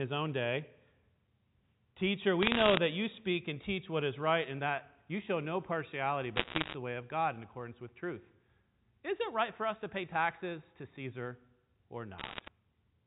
his own day Teacher, we know that you speak and teach what is right and that you show no partiality but teach the way of God in accordance with truth. Is it right for us to pay taxes to Caesar or not?